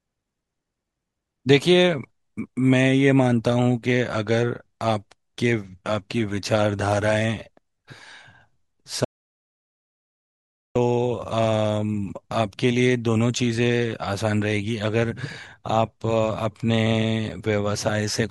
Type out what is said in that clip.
देखिए म- मैं ये मानता हूँ कि अगर आपके आपकी विचारधाराएं तो अम, आपके लिए दोनों चीज़ें आसान रहेगी अगर आप अ, अपने व्यवसाय से